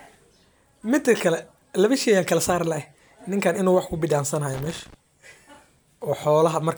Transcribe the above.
lee waye sida loo isticmaalo cunooyinka ufican tahay